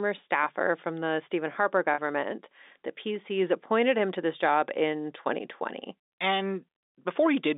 staffer from the Stephen Harper government. The PCs appointed him to this job in 2020. And before he did